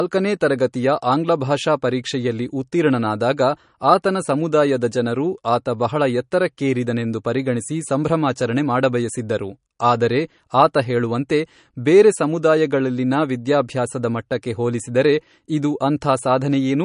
ನಾಲ್ಕನೇ ತರಗತಿಯ ಆಂಗ್ಲಭಾಷಾ ಪರೀಕ್ಷೆಯಲ್ಲಿ ಉತ್ತೀರ್ಣನಾದಾಗ, ಆತನ ಸಮುದಾಯದ ಜನರು, ಆತ ಬಹಳ ಎತ್ತರಕ್ಕೇರಿದನೆಂದು ಪರಿಗಣಿಸಿ ಸಂಭ್ರಮಾಚರಣೆ ಮಾಡಬಯಸಿದ್ದರು, ಆದರೆ, ಆತ ಹೇಳುವಂತೆ, ಬೇರೆ ಸಮುದಾಯಗಳಲ್ಲಿನ ವಿದ್ಯಾಭ್ಯಾಸದ ಮಟ್ಟಕ್ಕೆ ಹೋಲಿಸಿದರೆ ಇದು ಅಂಥ ಸಾಧನೆಯೇನೂ